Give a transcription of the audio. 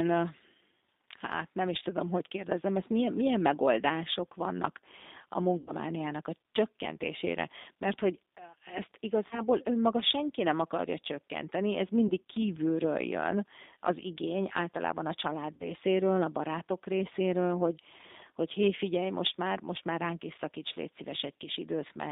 hát nem is tudom, hogy kérdezem ezt, milyen, milyen megoldások vannak a munkamániának a csökkentésére? Mert hogy ezt igazából önmaga senki nem akarja csökkenteni, ez mindig kívülről jön az igény, általában a család részéről, a barátok részéről, hogy, hogy hé, figyelj, most már, most már ránk is szakíts, légy szíves egy kis időt,